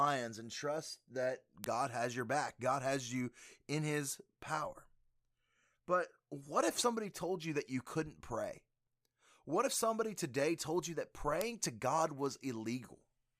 lions and trust that God has your back. God has you in his power. But what if somebody told you that you couldn't pray? What if somebody today told you that praying to God was illegal?